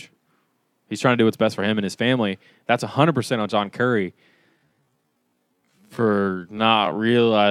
He's trying to do what's best for him and his family. That's 100% on John Currie for not realizing